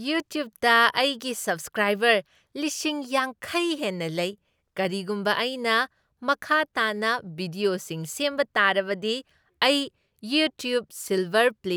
ꯌꯨꯇ꯭ꯌꯨꯕꯇ ꯑꯩꯒꯤ ꯁꯕꯁꯀ꯭ꯔꯥꯏꯕꯔ ꯂꯤꯁꯤꯡ ꯌꯥꯡꯈꯩ ꯍꯦꯟꯅ ꯂꯩ꯫ ꯀꯔꯤꯒꯨꯝꯕ ꯑꯩꯅ ꯃꯈꯥ ꯇꯥꯅ ꯚꯤꯗ꯭ꯌꯣꯁꯤꯡ ꯁꯦꯝꯕ ꯇꯥꯔꯕꯗꯤ, ꯑꯩ "ꯌꯨꯇ꯭ꯌꯨꯕ ꯁꯤꯜꯚꯔ ꯄ꯭ꯂꯦ